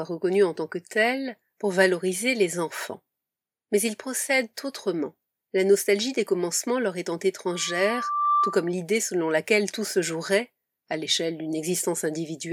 reconnue en tant que telle pour valoriser les enfants. Mais ils procèdent autrement, la nostalgie des commencements leur étant étrangère, tout comme l'idée selon laquelle tout se jouerait, à l'échelle d'une existence individuelle,